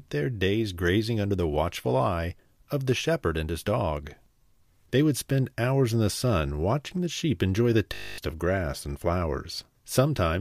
their days grazing under the watchful eye of the shepherd and his dog. They would spend hours in the sun watching the sheep enjoy the taste of grass and flowers. Sometimes,